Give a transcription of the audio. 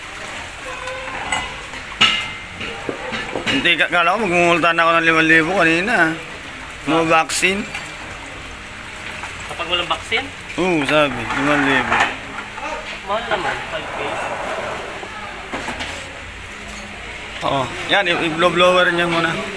Hindi, kala ko magmumulta na ako ng 5,000 kanina. No Bakit? Ah. vaccine. Kapag walang vaccine? Oo, sabi. 5,000. Mahal naman, 5K. Oo. Yan, i-blow blower niya muna.